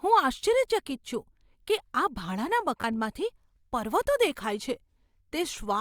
હું આશ્ચર્યચકિત છું કે આ ભાડાના મકાનમાંથી પર્વતો દેખાય છે. તે શ્વાસ